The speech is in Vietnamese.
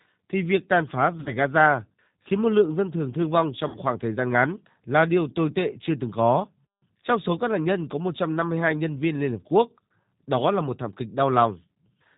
thì việc tàn phá giải Gaza khiến một lượng dân thường thương vong trong khoảng thời gian ngắn là điều tồi tệ chưa từng có. Trong số các nạn nhân có 152 nhân viên Liên Hợp Quốc, đó là một thảm kịch đau lòng.